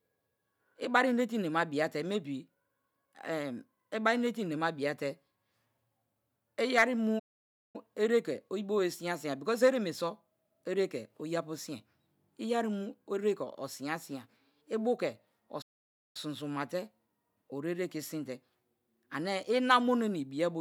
ibari inete inema bia te̱ mybe ibari inete inema bia te iyeri mu ereke oyibobe sinya sinya because ereme so ereke oyiapu sinye iyeri mu ere ko asinya sinya iu bu ke oson-son mate ori ereke isinte ane ina mono na ibiye bo